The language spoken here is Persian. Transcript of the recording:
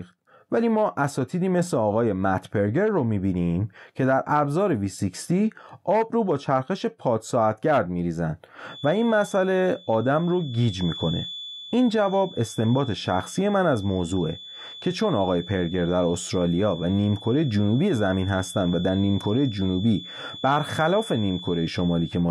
ریخت ولی ما اساتیدی مثل آقای مت پرگر رو میبینیم که در ابزار V60 آب رو با چرخش پاد ساعتگرد میریزن و این مسئله آدم رو گیج میکنه این جواب استنباط شخصی من از موضوعه که چون آقای پرگر در استرالیا و نیمکره جنوبی زمین هستند و در نیمکره جنوبی برخلاف نیمکره شمالی که ما